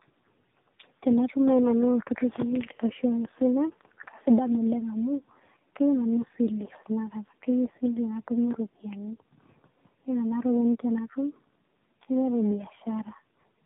Tanatum naaji Nanu ilturrurri arashu aa silen' naa kasidan oleng' amu kayieu Nanu esile naa naka kayieu esile natumie eropiyiani, Yielo Nena ropiyiani tenatum naiteru beashara,